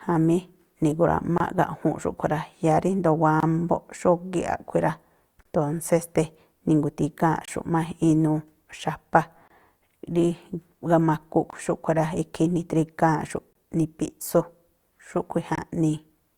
jamí ni̱grua̱ꞌmá gaꞌju̱nꞌ xúꞌkhui̱ rá. Yáá ríndo̱o wámbóꞌ xógíꞌ a̱ꞌkhui̱ rá, tónsé ste̱ ningu̱ti̱gáa̱nꞌxu̱ꞌ má inuu xa̱pa rí gamaku a̱ꞌkhui̱ xúꞌkhui̱ rá, ikhí nitrigáa̱nꞌxu̱ꞌ nipíꞌtsú. Xúꞌkhui̱ jaꞌnii.